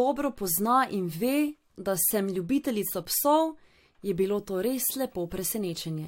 dobro pozna in ve, da sem ljubiteljica psov, je bilo to res lepo presenečenje.